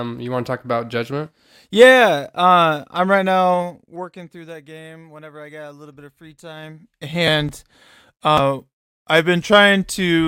Um, you want to talk about Judgment? Yeah. Uh, I'm right now working through that game whenever I get a little bit of free time, and uh, I've been trying